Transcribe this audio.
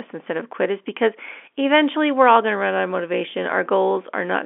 instead of quit, is because eventually we're all going to run out of motivation. Our goals are not